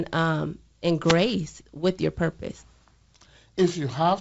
um, and grace with your purpose? If you have